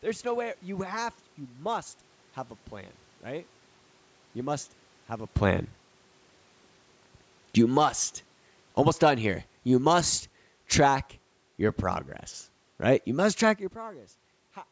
there's no way you have you must have a plan right you must have a plan you must almost done here you must track your progress right you must track your progress